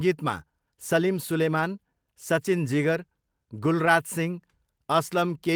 सङ्गीतमा सलिम सुलेमान, सचिन जिगर, गुलराज सिंह, असलम